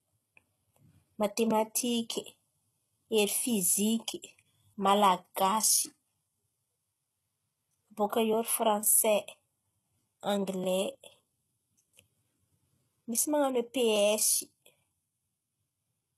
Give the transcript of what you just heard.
matematiky, ery fiziky, malagasy, bôkà eo franse, angle. Misy man̈ano EPS,